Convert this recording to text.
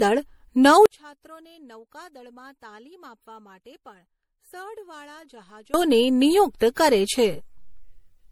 જહાજોને નિયુક્ત કરે છે.